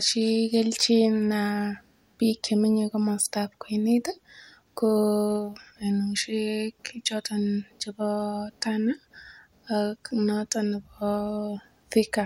kelchin biik chemenye komostab oinet ko oinoshek choto chebo Tana ak noton nebo Thika.